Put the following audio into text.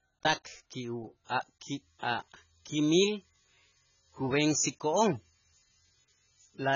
tak a' kimil kub'ensiko'on